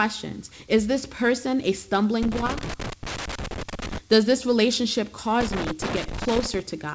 questions. Is this person a stumbling block? Does this relationship cause me to get closer to